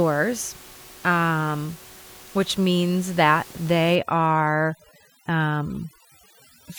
outdoors, um, which means that they are um,